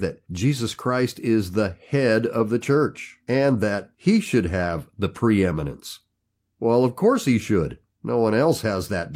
that Jesus Christ is the head of the church and that he should have the preeminence. Well, of course he should. No one else has that